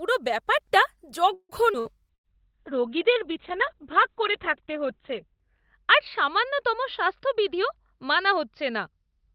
পুরো ব্যাপারটা জঘন্য। রোগীদের বিছানা ভাগ করে থাকতে হচ্ছে আর সামান্যতম স্বাস্থ্যবিধিও মানা হচ্ছেনা।